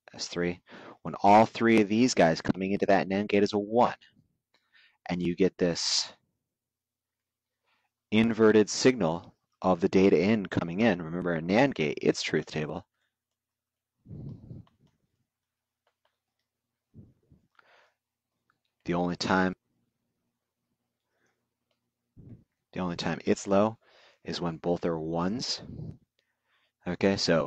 S3. When all three of these guys coming into that NAND gate is a one, and you get this inverted signal of the data in coming in. Remember a NAND gate, its truth table. The only time the only time it's low is when both are ones. Okay, so